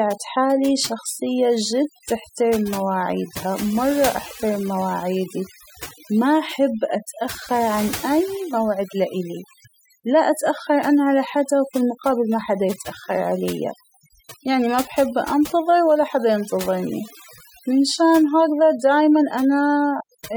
حالى شخصية جد تحترم مواعيدها ، مرة أحترم مواعيدى ، ما أحب أتاخر عن أى موعد لإلى ، لا أتاخر أنا على حدا وفى المقابل ما حدا يتاخر عليا ، يعنى ما أحب أنتظر ولا حدا ينتظرنى ، منشان هكذا دايماً أنا